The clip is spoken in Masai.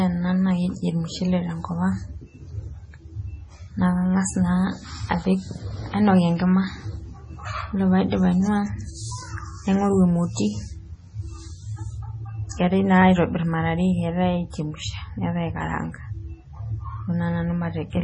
ena naa keji ormushele tenkopang, naa kangas naa nainok enkima oree pee aidip ainua naingoru emoti ,eetae naa aitobir mara are etae aichemsha neeta eikaraanga, ntoo naa nanu mategelu